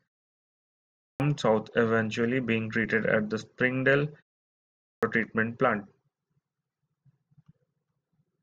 pumped south, eventually being treated at the Springdale Treatment Plant.